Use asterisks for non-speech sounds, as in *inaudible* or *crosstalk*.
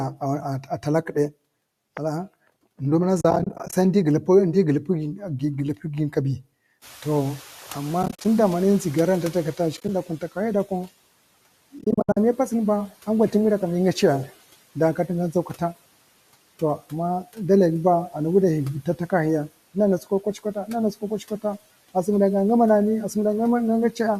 *hesitation* a t'lakdu ndo mna to aman tinta man inziga a ran tanta kate zhikla dakwa intakahaya imanami a potunba a ngoslimba ingatsa'a, dakat nga nzaw kata to aman dalaigba a na wudaihiba ta takahaya inana tsikad nana tsikaɗa kutkata a simngida nga monami a simngida